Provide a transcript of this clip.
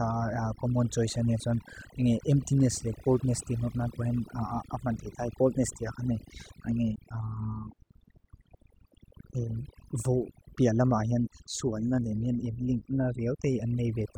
nasa common choice ne. Ingi emptiness le, coldness ti not na puhen avante. Itai coldness ti akane. Ingi vo pialamahian sual na lenian. Iam link na riau ta ian nevetatu.